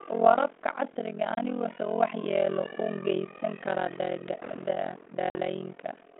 Waraabka casriga ahi wuxuu waxyeelo u geysan karaa dalagyada.